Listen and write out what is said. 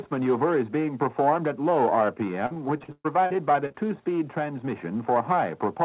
maneuver is being performed at low RPM, which is provided by the two-speed transmission for high propulsive